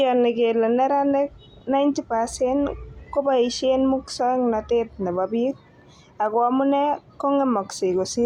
kele neranik 90% koboishen musoknotet nebo bik, ako amune kogemosek kosir